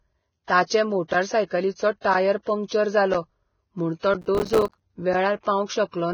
ताचे मोटारसायकलीचो tyre puncture जालो, म्हूण तो डोजोक वेळार पावंक शकलो